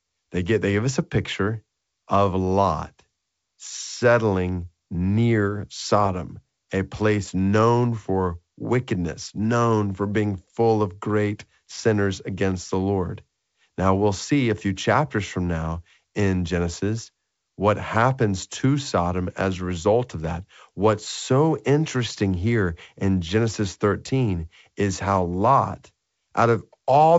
they get they give us a picture of Lot settling near Sodom, a place known for wickedness, known for being full of great sinners against the Lord. Now we'll see a few chapters from now in Genesis what happens to Sodom as a result of that. What's so interesting here in Genesis 13 is how Lot, out of all